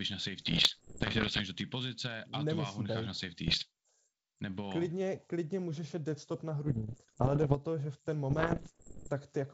na safeties. Takže se dostaneš do té pozice a Nemusím tu váhu necháš na safeties. Nebo... Klidně, klidně můžeš jet dead stop na hrudník, ale jde o to, že v ten moment tak ty jakoby